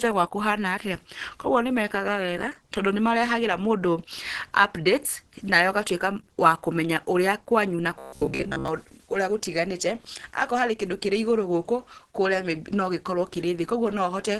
gwa kũhana atĩa. Kũguo nĩ mekaga wega, tondũ nĩ marehagĩra mũndũ updates nawe ũgatuĩka wa kũmenya ũrĩa kwanyu na kou kũngĩ ũrĩa gũtiganĩte. Akorwo harĩ kĩndũ kĩrĩ igũrũ gũkũ, kũrĩa no gĩkorwo kĩrĩ thĩ, kũguo no ũhote